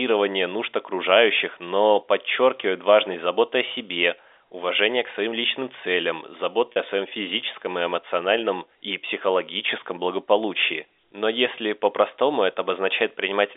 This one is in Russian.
игнорирование нужд окружающих, но подчеркивает важность заботы о себе, уважение к своим личным целям, заботы о своем физическом и эмоциональном и психологическом благополучии. Но если по-простому, это обозначает принимать